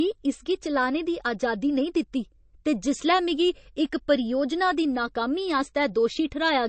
इसगी चलाने दी अजादी नेईं दित्ती ते जिसलै मिगी इक परियोजना दी नाकामी आस्तै दोशी ठर्हाया